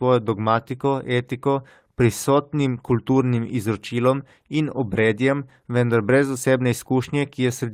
svojo dogmatiko, etiko, prisotnim kulturnim izročilom in obredjem, vendar brez osebne izkušnje, ki je